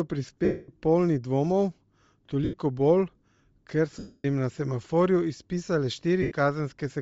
prispeli polni dvomov, toliko bolj, ker so jim na semaforju izpisale štiri kazenske